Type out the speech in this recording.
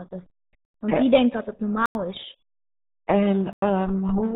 Want eh. die denken dat het normaal is. En ehm, hoe,